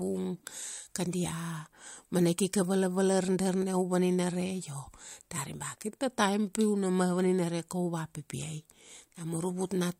bung, kadia mana ikika valavalar darna u vaninare io, dari ba kir ta time pi una ma, vaninare koum vapipiai. Namur u vut